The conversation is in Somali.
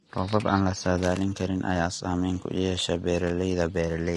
Roobab aan la saadaalin karin ayaa saameyn ku yeeshay beeraleyda beeraleyda.